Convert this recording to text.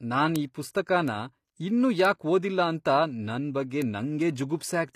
ನಾನ್ ಈ ಪುಸ್ತಕನ ಇನ್ನೂ ಯಾಕ್ ಓದಿಲ್ಲ ಅಂತ ನನ್ ಬಗ್ಗೆ ನಂಗೇ ಜುಗುಪ್ಸೆ